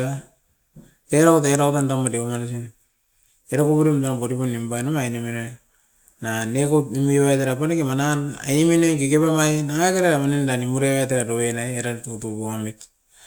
terau terau danda mate makasi. Era koporiom nao mate pai nimparau ainemin ai na neko numinoi tera paneke manan, ai menoi kiki pam ai nanga kera moni indan nimuroit era uruian ne era tutuguam oit.